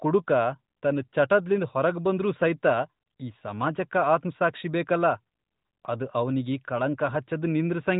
ಕುಡಕ ತನ್ ಚಟದ್ಲಿಂದ್ ಹೊರಗ್ಬಂದ್ರೂ ಸೈತ ಈ ಸಮಾಜಕ್ಕ ಆತ್ಮ್ಸಾಕ್ಷಿ ಬೇಕಲಾ, ಅದ್ ಅವನಿಗಿ ಕಳಂಕ ಹಚ್ಚದ್ ನಿಂದ್ರಸಂಗಿಲ್ಲಾ.